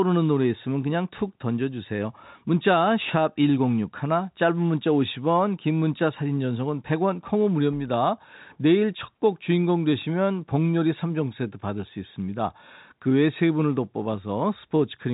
떠오르는 노래 있으면 그냥 툭 던져 주세요. 문자 샵 1061, 짧은 문자 50원, 긴 문자 사진 전송은 100원, 콩은 무료입니다. 내일 첫 곡 주인공 되시면 복렬이 3종 세트 받을 수 있습니다. 그 외에 세 분을 더 뽑아서 스포츠